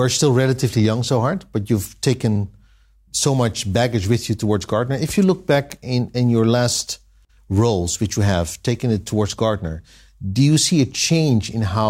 are still relatively young so hard but you've taken so much baggage with you towards Gartner if you look back in, in your last roles which you have taken it towards Gartner do you see a change in how